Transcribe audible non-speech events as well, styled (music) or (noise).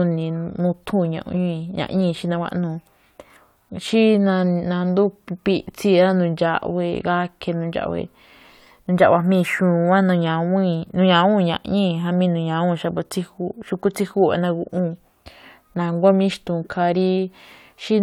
nuni̱i̱, muthuu̱n ña̱ꞌñíi̱, ña̱ꞌñíi̱, xí nagua̱ꞌnuu̱. Xi (hesitation) nandúu̱n gúpiꞌtsii̱ rá, nundxa̱ꞌwe̱e̱ gakhe̱ nundxawe̱e̱, nundxa̱ꞌwee̱ gajmíi̱n iꞌwíin xu̱wán nu̱ña̱wu̱ún ña̱ꞌñíi̱ jamí nu̱ña̱wúu̱n xu̱kú tsí jú, xu̱kú tsí júwa̱ꞌ ná guꞌwúu̱n. Na̱nguá míxtu̱u̱n ikhaa rí xí